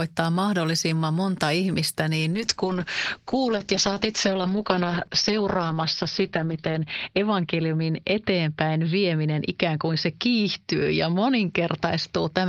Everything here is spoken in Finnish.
mahdollisimman monta ihmistä, niin nyt kun kuulet ja saat itse olla mukana seuraamassa sitä, miten evankeliumin eteenpäin vieminen ikään kuin se kiihtyy ja moninkertaistuu tämän